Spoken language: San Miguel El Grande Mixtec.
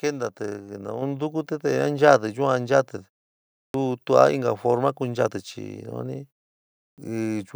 kentatí naou in nchaatí te a nehatíyó yua nchaatí te tuo píkte forma yua kunchatí chí nu naní ríí